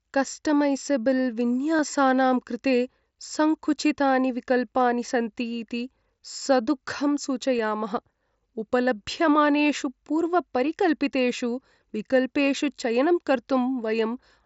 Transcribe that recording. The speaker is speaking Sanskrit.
कस्टमैसेबल्विन्यासानां कृते सङ्कुचितानि विकल्पानि सन्ति इति सदुःखं सूचयामः, उपलभ्यमानेषु पूर्वपरिकल्पितेषु विकल्पेषु चयनं कर्तुं वयं